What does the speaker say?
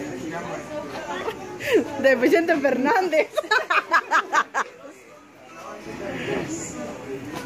De Vicente Fernández.